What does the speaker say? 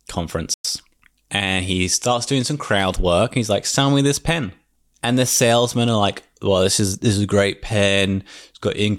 conference. And he starts doing some crowd work. He's like, sell me this pen. And the salesmen are like, well, this is this is a great pen. It's got inky